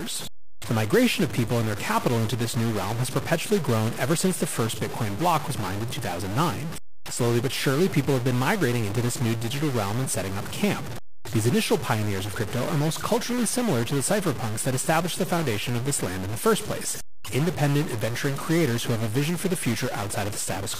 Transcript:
The migration of people and their capital into this new realm has perpetually grown ever since the first Bitcoin block was mined in 2009. Slowly but surely, people have been migrating into this new digital realm and setting up camp. These initial pioneers of crypto are most culturally similar to the cypherpunks that established the foundation of this land in the first place, independent adventuring creators who have a vision for the future outside of the status